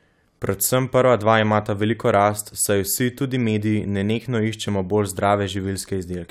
Predvsem prva dva imata veliko rast, saj vsi, tudi mediji, nenehno iščemo bolj zdrave živilske izdelke.